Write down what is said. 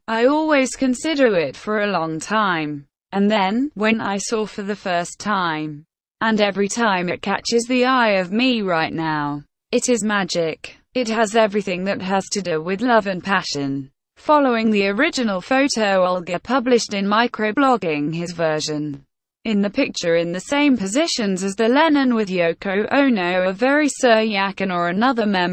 I always consider it for a long time. And then, when I saw for the first time, and every time it catches the eye of me right now, it is magic. It has everything that has to do with love and passion. Following the original photo Olga published in microblogging his version in the picture in the same positions as the Lennon with Yoko Ono, a very Sir Yakin or another member